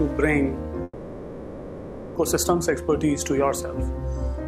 to bring ecosystems expertise to yourself.